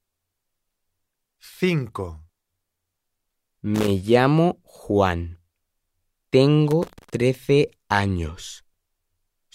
5. Me llamo Juan. Tengo 13 años.